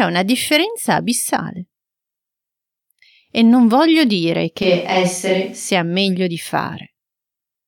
una differenza abissale. E non voglio dire che essere sia meglio di fare.